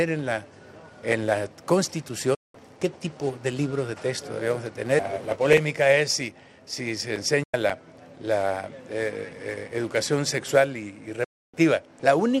en la, en la Constitución qué tipo de libros de texto debemos de tener. La polémica es si, si se enseña la, la eh, eh, educación sexual y, reproductiva. La única